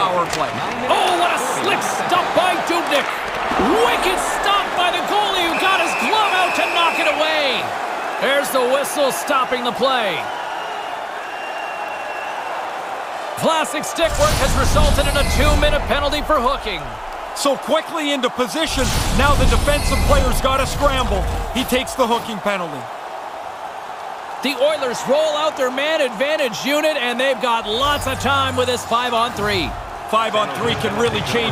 power play. Oh, what a slick stop by Dubnyk. Wicked stop. There's the whistle stopping the play. Classic stick work has resulted in a two-minute penalty for hooking. So quickly into position, now the defensive player's got to scramble. He takes the hooking penalty. The Oilers roll out their man advantage unit, and they've got lots of time with this five-on-three. Five-on-three can really change